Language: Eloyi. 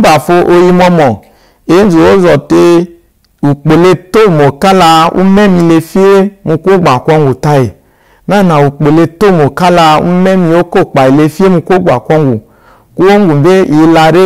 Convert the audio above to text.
úmbàfo o yi mɔmɔ èénzù òó zɔ̀ tee. Ùkpò la e tômò. kála úmɛ́ mi la é fyé mu kwɔ́gbà kwɔŋgwù tayì, nânà ùkpò la e tômò kála úmɛ́ mi ókôkpàyì la e fyé mu kwɔ́gbà kwɔŋgwù. Kwuwó ŋgwùmbé, iyilaréyi